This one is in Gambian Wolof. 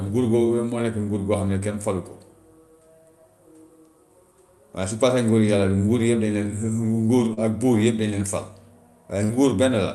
nguur googu moo nekk nguur boo xam ne kenn falu ko. Waaye su paasee nguuru yàlla rek, nguur yëpp dañ leen nguur ak buur yëpp dañ leen fal. Waaye nguur benn la,